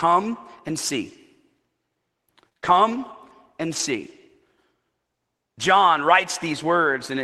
come and see. Come and see. John writes these words, and,